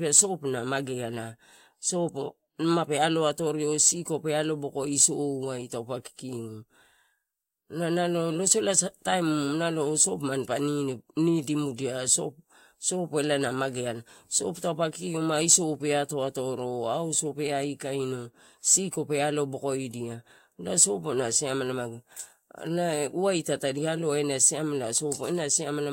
ia na mageana, sopo pe alo atorio sikope alobo isouai taupa kikiu elae nalo losolataim na lo sopo pani nidimdia, sopo elae magea la, sopo taupa kikiu ma isope atoatoro auso pe akaino, siko pe alobokoida, elae sopo na siamela magea, ela waita tadi aloa ena siamela sopo ela na simela